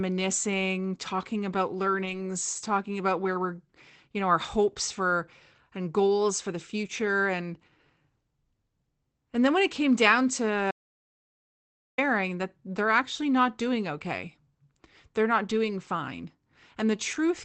reminiscing, talking about learnings, talking about where we're, you know, our hopes for and goals for the future and and then when it came down to sharing that they're actually not doing okay. They're not doing fine and the truth